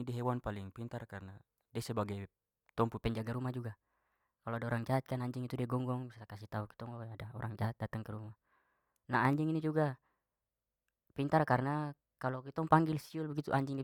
dia hewan paling pintar karena dia sebagai tong pu penjaga rumah juga. Kalau ada orang jahat kan anjing da gonggong kasih tahu kitong bahwa ada orang jahat datang ke rumah. Nah, anjing ini juga pintar karena kalau kitong panggil, siul begitu, anjing dia